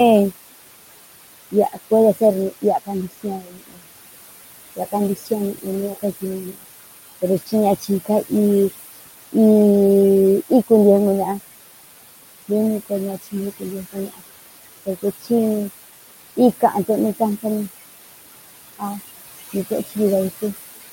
iꞌ puede sérne ikantixiña ñiꞌo iakantixí ña ñiꞌɨgo ne ña káxiní ño ñaꞌ pero tsí ñai íkuntiengo ñaꞌa luni co ñachi naíkuntiengo ñaꞌa porkē í í kaꞌan teꞌnu tantán ne a mii kuechi vida vete perō